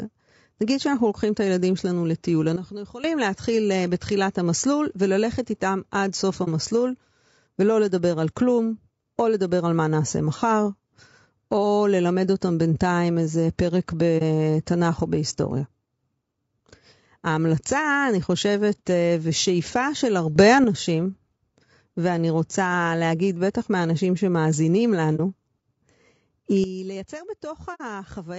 נגיד שאנחנו לוקחים את הילדים שלנו לטיול, אנחנו יכולים להתחיל אה, בתחילת המסלול וללכת איתם עד סוף המסלול, ולא לדבר על כלום, או לדבר על מה נעשה מחר, או ללמד אותם בינתיים איזה פרק בתנ"ך או בהיסטוריה. ההמלצה, אני חושבת, אה, ושאיפה של הרבה אנשים, ואני רוצה להגיד, בטח מהאנשים שמאזינים לנו, היא לייצר בתוך החוויה